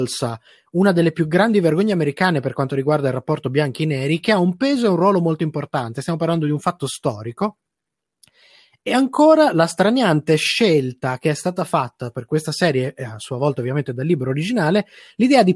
Tulsa, una delle più grandi vergogne americane per quanto riguarda il rapporto bianchi-neri, che ha un peso e un ruolo molto importante. Stiamo parlando di un fatto storico. E ancora la straniante scelta che è stata fatta per questa serie, a sua volta ovviamente dal libro originale, l'idea di